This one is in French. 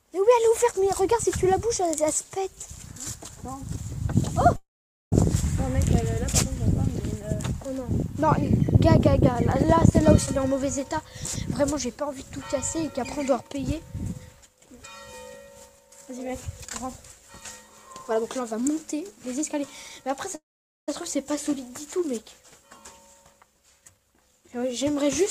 elle est ouverte, mais regarde si tu la bouges, elle, se pète. Non. Oh Non mec, là, par contre, euh, oh non. Non, là, celle là aussi elle est en mauvais état. Vraiment, j'ai pas envie de tout casser et qu'après on doit repayer. Vas-y mec, rentre. Voilà, donc là on va monter les escaliers. Mais après, ça se trouve, c'est pas solide du tout, mec. Ah J'aimerais juste